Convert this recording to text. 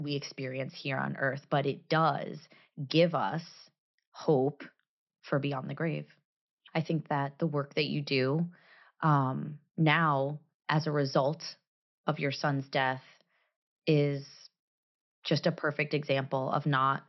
we experience here on earth, but it does give us hope for beyond the grave. I think that the work that you do um, now as a result of your son's death is just a perfect example of not